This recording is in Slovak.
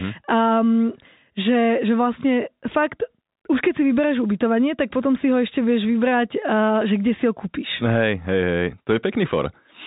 hmm um, že, že vlastne fakt už keď si vyberáš ubytovanie, tak potom si ho ešte vieš vybrať, uh, že kde si ho kúpiš. Hej, hej, hej, to je pekný for.